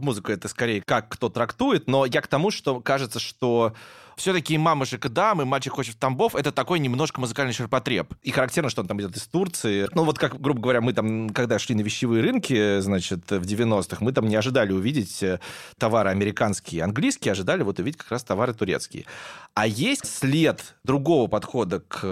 поп-музыку это скорее как кто трактует, но я к тому, что кажется, что все-таки «Мама же Кадам» и «Мальчик хочет в Тамбов» — это такой немножко музыкальный ширпотреб. И характерно, что он там идет из Турции. Ну, вот как, грубо говоря, мы там, когда шли на вещевые рынки, значит, в 90-х, мы там не ожидали увидеть э, товары американские и английские, ожидали вот увидеть как раз товары турецкие. А есть след другого подхода к